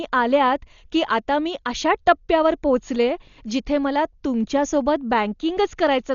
आल्यात की आता मी अशा टप्प्यावर पोचलेय जिथं मला तुमच्यासोबत बँकिंगच करायचं